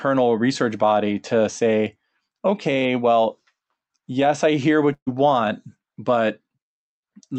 internal research body to say, okay, well, yes, I hear what you want, but